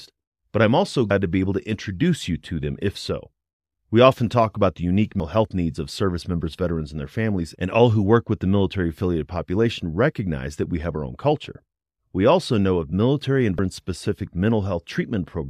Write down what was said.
but I'm also glad to be able to introduce you to them if so. We often talk about the unique mental health needs of service members, veterans, and their families, and all who work with the military affiliated population recognize that we have our own culture. We also know of military and veteran specific mental health treatment programs